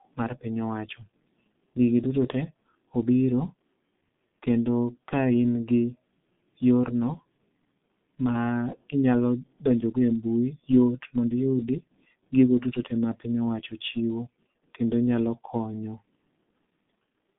mar piny owacho. Gigi duto te obiro kendo ka in gi yor no ma inyalo donjo go e mbui yot mond iyudi gigo duto te ma piny owacho chiwo kendo nyalo konyo.